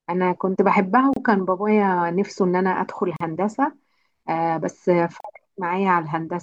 أنا كنت بحبها وكان بابايا نفسه إن أنا أدخل هندسة آه بس فرقت معايا على الهندسة